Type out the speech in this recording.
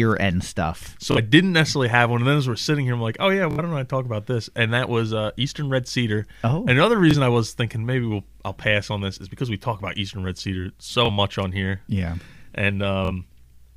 end stuff so i didn't necessarily have one and then as we're sitting here i'm like oh yeah why don't i talk about this and that was uh, eastern red cedar oh and another reason i was thinking maybe we'll i'll pass on this is because we talk about eastern red cedar so much on here yeah and um